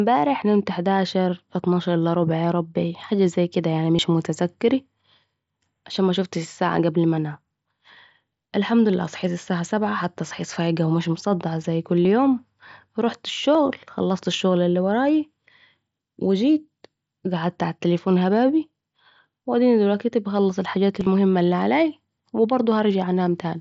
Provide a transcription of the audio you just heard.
امبارح نمت حداشر اطناشر إلا ربع ياربي حاجه زي كده يعني مش متذكره علشان مشفتش الساعه قبل ما نام صحيت الحمدلله الساعه سبعه صحيت فايقه حتي و مش مصدعه ، رحت الشغل جيت اتغديت مسكت التليفون هبابه و اديني دلوكيتي بخلص الحجات الي فاضله علي و هرحع انام تاني